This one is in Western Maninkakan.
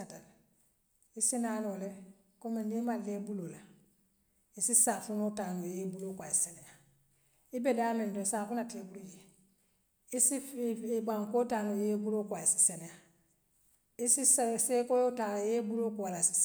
le issenaaroo le kommu nii imaa jee ibuluu la issi saafinoo taa noo yee buloo kuu ayee seniaa ibe daa minto saafinoo tee ibulu jee issi firifiri bankoo taa nuŋ yee buloo kuu asse seniyaa issi sareessee koyoo taale yee i buloo kuu'ala assee